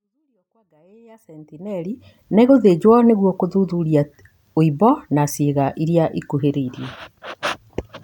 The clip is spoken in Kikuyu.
Gũthuthurio kwa lymph node ya sentinel na gũthĩnjwo nĩguo kũruta tiuma na ciĩga iria ikuhĩrĩirie.